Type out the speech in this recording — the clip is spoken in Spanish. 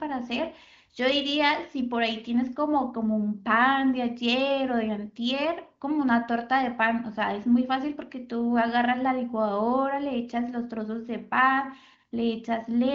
para hacer, yo diría si por ahí tienes como, como un pan de ayer o de antier, como una torta de pan. O sea, es muy fácil porque tú agarras la licuadora, le echas los trozos de pan. Le echas